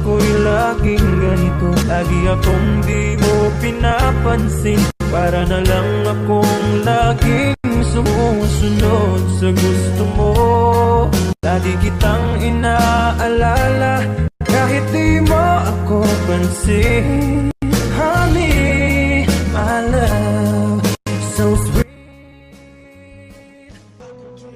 ako'y laging ganito? Lagi akong di mo pinapansin Para na lang akong laging sumusunod sa gusto mo Lagi kitang inaalala Kahit di mo ako pansin Happy